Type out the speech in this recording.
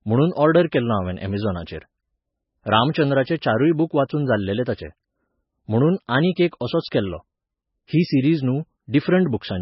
म्हुणून ओर्डर केल्लो हांवें अमॅझॉनाचेर. रामचंद्राचे चारूय बूक वाचून जाल्लेले ताचे. म्हुणून आनीक एक असोच केल्लोॉ. ही सिरीज न्हू, डिफरंट बूक्सांची.